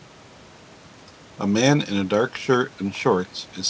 A man in a dark shirt and shorts is